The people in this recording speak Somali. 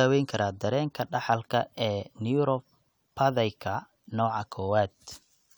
daweyn karaa dareenka dhaxalka ee neuropathyka nooca kowad?